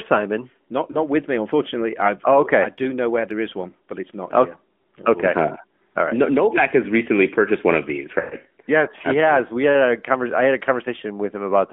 Simon? Not not with me, unfortunately. I've, oh, okay. I do know where there is one, but it's not oh, here. Okay. Huh. All right. No, Novak has recently purchased one of these, right? Yes, he has. We had a conversation. I had a conversation with him about